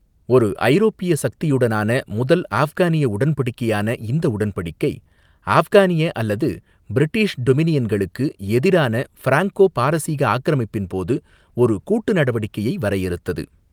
ஒரு ஐரோப்பிய சக்தியுடனான முதல் ஆஃப்கானிய உடன்படிக்கையான இந்த உடன்படிக்கை, ஆஃப்கானிய அல்லது பிரிட்டிஷ் டொமினியன்களுக்கு எதிரான பிராங்கோ பாரசீக ஆக்கிரமிப்பின் போது ஒரு கூட்டு நடவடிக்கையை வரையறுத்தது.